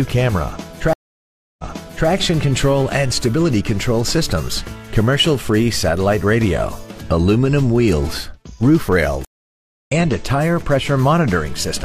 camera, traction control and stability control systems, commercial-free satellite radio, aluminum wheels, roof rails, and a tire pressure monitoring system.